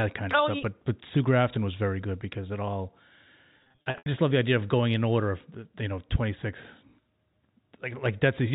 that kind of oh, stuff. He- but but Sue Grafton was very good because it all. I, I just love the idea of going in order of you know 26 like like that's your